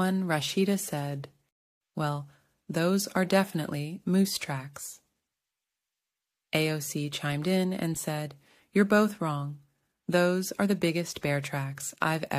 one, Rashida said, Well, those are definitely moose tracks. AOC chimed in and said, You're both wrong. Those are the biggest bear tracks I've